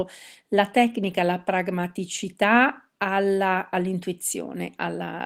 la tecnica, la pragmaticità alla, all'intuizione, alla,